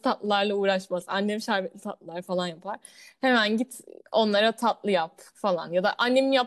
tatlılarla uğraşmaz. Annem şerbetli tatlılar falan yapar. Hemen git onlara tatlı yap falan. Ya da annemin yaptığı